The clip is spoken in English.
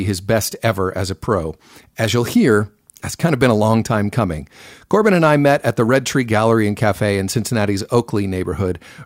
his best ever as a pro. As you'll hear, that's kind of been a long time coming. Corben and I met at the Red Tree Gallery and Cafe in Cincinnati's Oakley neighborhood.